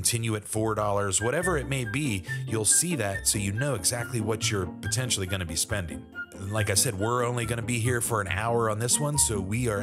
continue at $4, whatever it may be, you'll see that so you know exactly what you're potentially going to be spending like I said, we're only going to be here for an hour on this one, so we are